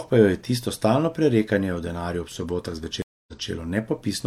pa jo je tisto stalno prerekanje o denarju ob sobotah zvečer začelo nepopisno